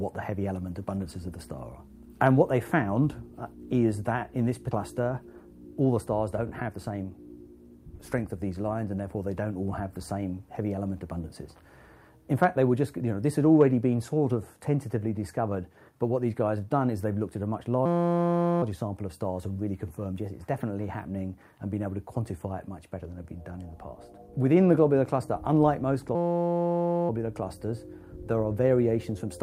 what the heavy element abundances of the star are. And what they found uh, is that in this particular cluster, all the stars don't have the same strength of these lines and therefore they don't all have the same heavy element abundances. In fact, they were just, you know, this had already been sort of tentatively discovered, but what these guys have done is they've looked at a much larger sample of stars and really confirmed, yes, it's definitely happening and been able to quantify it much better than had been done in the past. Within the globular cluster, unlike most globular clusters, there are variations from